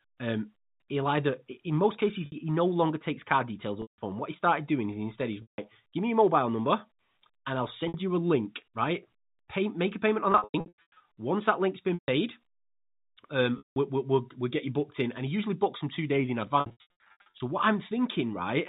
um, he'll either, in most cases, he no longer takes card details phone. What he started doing is instead he's right, give me your mobile number and I'll send you a link, right? Pay, make a payment on that link once that link's been paid, um, we'll, we'll, we'll get you booked in, and he usually books them two days in advance. So what I'm thinking, right?